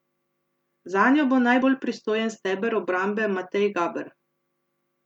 Zanjo bo najbolj pristojen steber obrambe Matej Gaber.